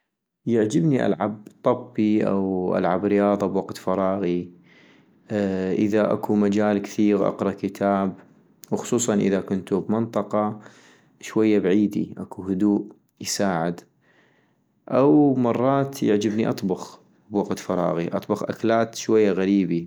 يعجبني ألعب طبي أو ألعب رياضة بوقت فراغي - اذا اكو مجال كثيغ اقرا كتاب وخصوصاً اذا كنتو لمنطقة شوية بعيدي، هدوء يساعد -او مرات يعجبني اطبخ بوقت فراغي ، اطبخ اكلات شوية غريبي